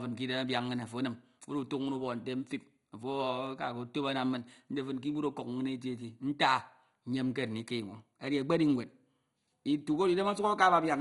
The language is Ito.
inñ ubọk nte mtip ofo ọ akako tuep anam min, nte fin ke ikud ọkọñ inñ eti eti, ntak ah nyemke ndika inwoñ edi ekpedi, utu ke do idem ọsuk aks abiak